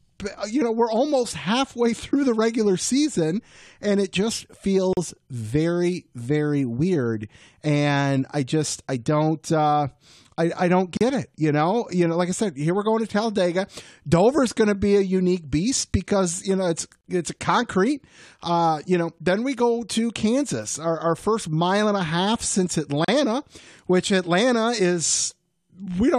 you know, we're almost halfway through the regular season and it just feels very very weird and I just I don't uh I, I don't get it. You know, you know, like I said, here we're going to Talladega. Dover's going to be a unique beast because you know it's it's a concrete. Uh, you know, then we go to Kansas, our, our first mile and a half since Atlanta, which Atlanta is we don't